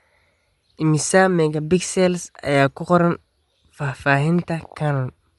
Immisa megapixels ayaa ku qoran faahfaahinta canon